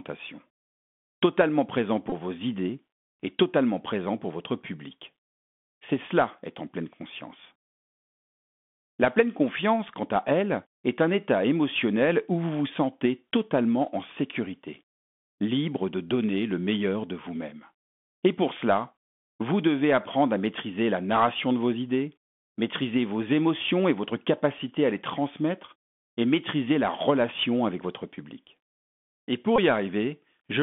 présentation. Totalement présent pour vos idées, et totalement présent pour votre public. C'est cela être en pleine conscience. La pleine confiance, quant à elle, est un état émotionnel où vous vous sentez totalement en sécurité, libre de donner le meilleur de vous-même. Et pour cela, vous devez apprendre à maîtriser la narration de vos idées, maîtriser vos émotions et votre capacité à les transmettre, et maîtriser la relation avec votre public. Et pour y arriver, je